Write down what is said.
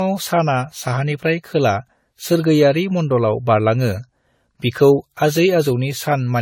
सानआ साहानिफ्राइ खोला सोरगोयारि मण्डलाव बारलाङो, बिखौ आजै आजौनि सान